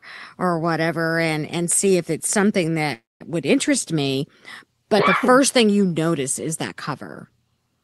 or whatever and, and see if it's something that would interest me. But the first thing you notice is that cover.